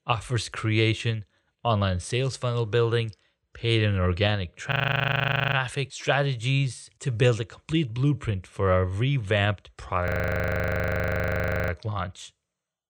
offers creation, online sales funnel building, paid and organic traffic strategies to build a complete blueprint for our revamped product launch.